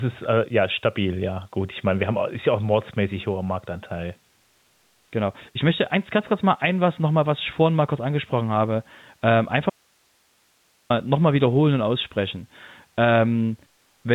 ist äh, ja stabil, ja. Gut, ich meine, wir haben ist ja auch mordsmäßig hoher Marktanteil. Genau. Ich möchte eins ganz kurz mal ein was nochmal, was ich vorhin mal kurz angesprochen habe, ähm, einfach nochmal noch mal wiederholen und aussprechen. Ähm,